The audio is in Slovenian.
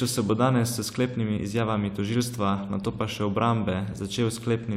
se bo danes s sklepnimi izjavami tožilstva, nato pa še obrambe, začel sklepni